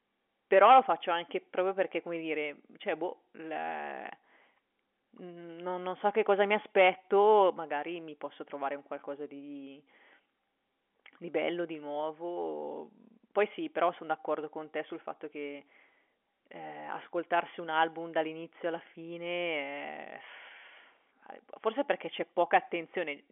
però lo faccio anche proprio perché, come dire, cioè, boh, Mm, non, non so che cosa mi aspetto, magari mi posso trovare un qualcosa di, di bello, di nuovo. Poi sì, però sono d'accordo con te sul fatto che eh, ascoltarsi un album dall'inizio alla fine... Eh, forse perché c'è poca attenzione.